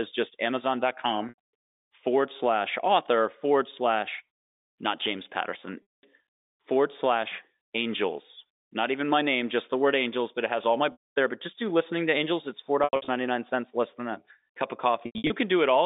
is just amazon.com forward slash author forward slash not James Patterson. forward slash angels not even my name, just the word angels, but it has all my there. But just do listening to angels. It's $4.99, less than a cup of coffee. You can do it all.